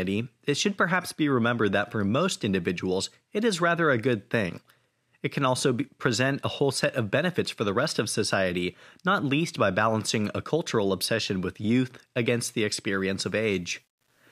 it should perhaps be remembered that for most individuals, it is rather a good thing. It can also be, present a whole set of benefits for the rest of society, not least by balancing a cultural obsession with youth against the experience of age.